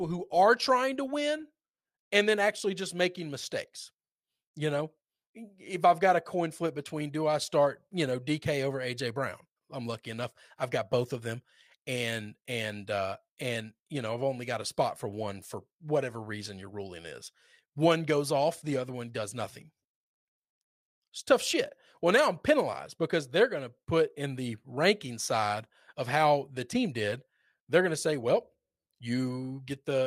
who are trying to win and then actually just making mistakes. You know, if I've got a coin flip between do I start, you know, DK over AJ Brown? I'm lucky enough. I've got both of them. And and uh and you know, I've only got a spot for one for whatever reason your ruling is. One goes off, the other one does nothing. It's tough shit. Well, now I'm penalized because they're going to put in the ranking side of how the team did. They're going to say, well, you get the